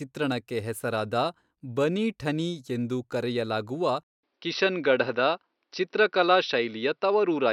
ಚಿತ್ರಣಕ್ಕೆ ಹೆಸರಾದ ಬನೀ ಠನೀ ಎಂದು ಕರೆಯಲಾಗುವ ಕಿಶನ್ಗಢದ ಚಿತ್ರಕಲಾ ಶೈಲಿಯ ತವರೂರಾಗಿದೆ.